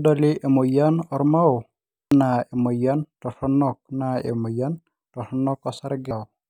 kedoli emoyian ormao anaa emoyian toronok naa emoyian toronok osarge eyau